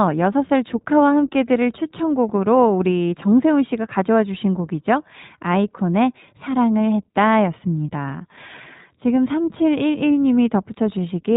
6살 조카와 함께 들을 추천곡으로 우리 정세훈 씨가 가져와 주신 곡이죠. 아이콘의 사랑을 했다였습니다. 지금 3711님이 덧붙여 주시길